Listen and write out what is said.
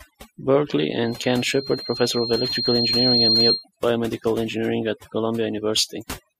Berkeley, and Ken Shepard, Professor of Electrical Engineering and Biomedical Engineering at Columbia University.